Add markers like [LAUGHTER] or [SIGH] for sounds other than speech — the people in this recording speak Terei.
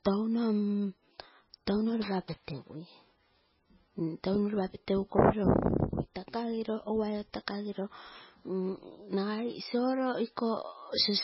Touno ropa petegui, [HESITATION] touno ropa petegu [NOISE] kopiro ugupugui [HESITATION] nagai solo iko